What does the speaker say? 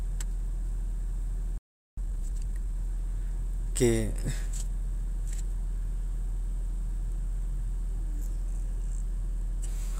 ke